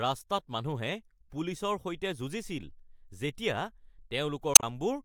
ৰাস্তাত মানুহে পুলিচৰ সৈতে যুঁজিছিল যেতিয়া তেওঁলোকৰ কামবোৰ